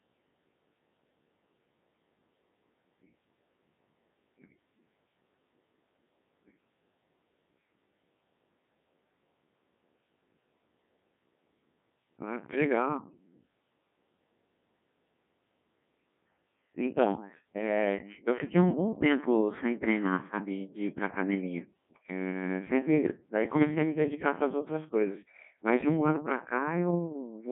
Ah, que legal. Então, é, eu fiquei um bom tempo sem treinar, sabe, de ir para academia. É, sempre, daí comecei a me dedicar para as outras coisas. Mas de um ano para cá eu